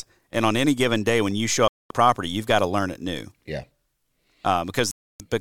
and on any given day, when you show up property, you've got to learn it new. Yeah. Uh, because